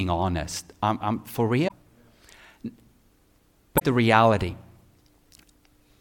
honest. I'm, I'm for real. the reality